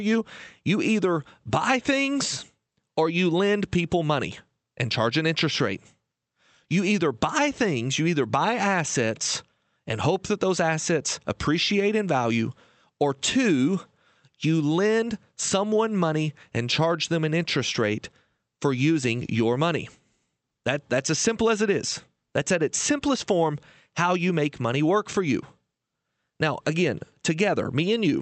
you. You either buy things or you lend people money and charge an interest rate. You either buy things, you either buy assets and hope that those assets appreciate in value, or two, you lend someone money and charge them an interest rate for using your money. That, that's as simple as it is. That's at its simplest form how you make money work for you. Now, again, together, me and you,